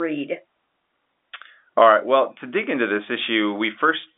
Agreed. All right. Well, to dig into this issue, we first,